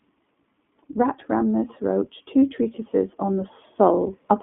Ratramnus wrote two treatises on the soul,